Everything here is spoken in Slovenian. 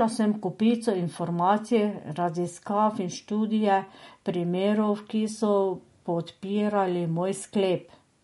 sem kopico informacij, raziskav in študije primerov, ki so podpirali moj sklep.